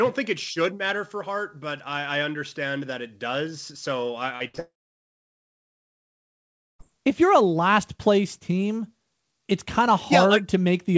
don't think it should matter for Hart, but I, I understand that it does. So I, I, tend if you're a last place team, it's kind of hard yeah, like, to make the